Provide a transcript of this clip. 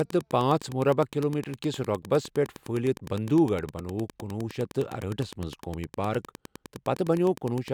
ہتھ تہٕ پانٛژ مربعہ کِلومیٖٹر کِس رۄقبس پٮ۪ٹھ پھٕہلِتھ بنٛدھوگڑھ بَنووُکھ کُنوُہ شیٚتھ ارہٲٹھس منٛز قومی پارک تہٕ پتہٕ بنِیٛوو کُنوُہ